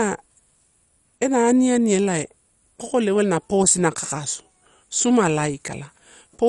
ena aniani e elai kokoleu ela na posina kakasu, sumala aikala